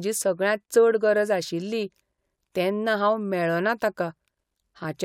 म्हजी सगळ्यांत चड गरज आशिल्ली तेन्ना हांव मेळ्ळों ना ताका, हाचेंच